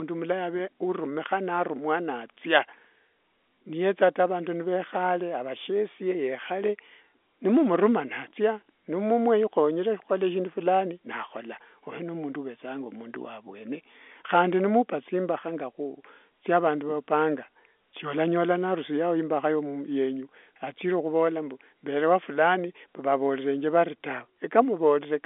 Mundu mulai ave urumikha, narumwa nathia nietha ata avandu nivekhale, avashieshia yekhale n mumuruma nathia nimwikhonyera khuhola shindu fulani nakhola oyo n mundu uvechanga mundu wa avhwene. Handi nimupa thimbakha thia avandu vopanga sholanyola ao narusirieo imbakha ya mundu yenyu athire huvola mbu, mbere ea fulani mbu vavorerenge vari tawe, akamvorere